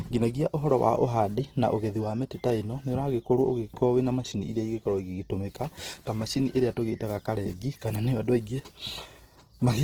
nginyagia ũhoro wa ũhandi na ũgethi wa mĩtĩ ta ĩno, nĩ ũragĩkorwo ũgĩĩkwo wĩna macini iria igĩkorwo ĩgĩtũmĩka ta macini ĩrĩa tũgĩĩtaga karengi, kana nĩ yo andũ aingĩ